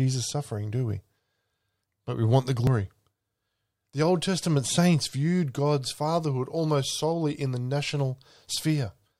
Jesus' suffering, do we? But we want the glory. The Old Testament saints viewed God's fatherhood almost solely in the national sphere.